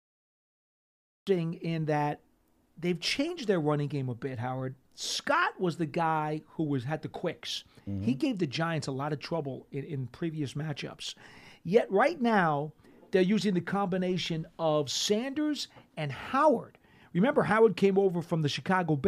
Interesting in that they've changed their running game a bit, Howard. Scott was the guy who was had the quicks. Mm-hmm. He gave the Giants a lot of trouble in, in previous matchups. Yet right now, they're using the combination of Sanders and Howard Remember, Howard came over from the Chicago